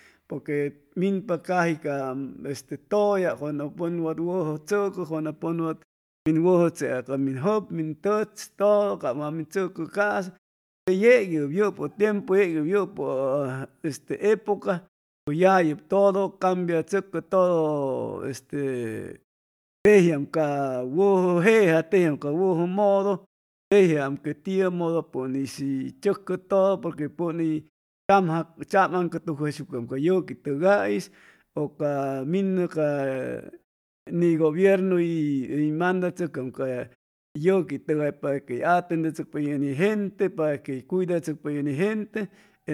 porque minpa caji ca este tʉya cuando pʉn wat wʉjʉ tzʉcʉ cuando pʉn wa in wʉjʉ chea ca min jʉb min tʉch todo ca wa min chʉcʉ casi pe yeg yep yʉpʉ tiempu yʉpʉ este epoca pues ya yep todo cambiachʉcʉ todo ʉ este tejiam ca wʉjʉ jeja tejiam ca wʉjʉ modo tejiam que tiʉmodo poŋ'is hʉy tzʉcʉ todo porque pʉn y chamaŋcʉtucsucaam ca yʉquitʉgais ʉ ca minʉ ca ni gobierno y hʉy mandachʉcam ca yʉquitʉgay para quey atendechʉcpa ye ni gente para query cuidachʉcpa ye ni gente